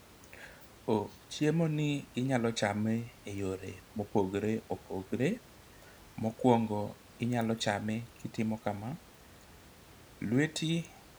Chiemo ni inyalo chame e yore mopogore opogre . Mokwongo inyalo chame kitimo kama: lweti